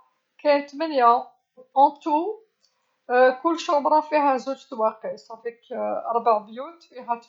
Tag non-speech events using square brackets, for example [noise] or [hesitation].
كاين ثمنية، اون تو، [hesitation] كل شومبرة فيها زوج تواقي افيك ربع بيوت فيها